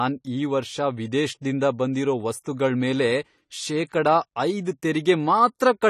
ನಾನ್ ಈ ವರ್ಷ ವಿದೇಶ್ದಿಂದ ಬಂದಿರೋ ವಸ್ತುಗಳ್ ಮೇಲೆ ಶೇಕಡ ಐದ್ ತೆರಿಗೆ ಮಾತ್ರ